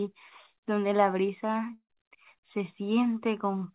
donde la brisa se siente con